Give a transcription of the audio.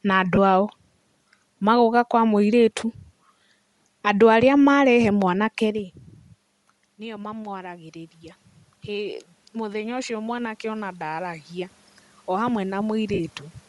na andũ ao, magoka kwa mũirĩtu, andũ arĩa marehe mwanake-rĩ, nĩo mamwaragĩrĩria, mũthenya ũcio mwanake ona ndaragia o hamwe na mũirĩtu,